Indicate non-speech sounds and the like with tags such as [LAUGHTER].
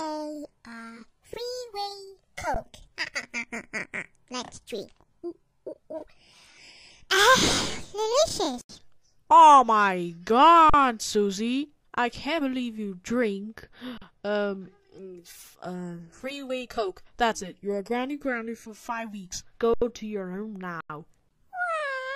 a uh, freeway coke [LAUGHS] next week. Ah, delicious. Oh my god, Suzy. I can't believe you drink um uh freeway coke. That's it. You're grounded grounded for 5 weeks. Go to your room now.